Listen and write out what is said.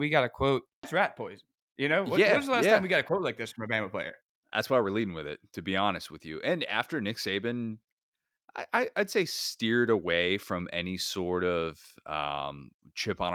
we got a quote? that's rat poison. You know, when, yeah, when was the last yeah. time we got a quote like this from a Bama player? That's why we're leading with it, to be honest with you. And after Nick Saban I, would say steered away from any sort of um, chip on